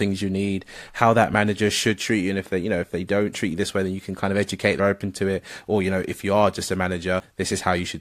things you need, how that manager should treat you. And if they, you know, if they don't treat you this way, then you can kind of educate open to it. Or, you know, if you are just a manager, this is how you should